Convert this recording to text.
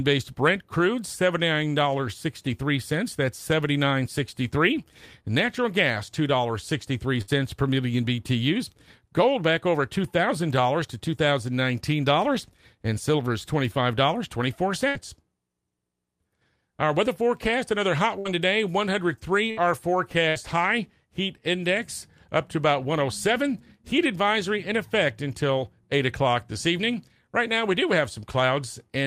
based Brent crude, $79.63. That's $79.63. Natural gas, $2.63 per million BTUs. Gold back over $2,000 to $2,019. And silver is $25.24. Our weather forecast, another hot one today, 103 our forecast high, heat index up to about 107. Heat advisory in effect until 8 o'clock this evening. Right now, we do have some clouds and